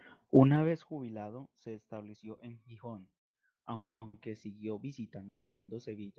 Una vez jubilado se estableció en Gijón, aunque siguió visitando Sevilla